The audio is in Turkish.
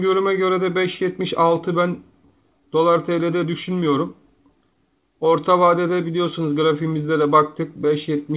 öngörüme göre de 5.76 ben dolar TL'de düşünmüyorum. Orta vadede biliyorsunuz grafimizde de baktık 5.70